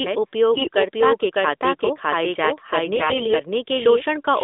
है कि उपयोगकर्ता के खाते को हाईजैक करने के लिए शोषण का